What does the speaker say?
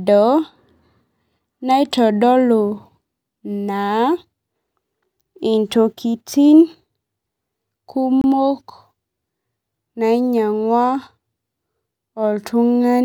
naitodolu naa intokiting kumok nainyang'ua oltung'ani,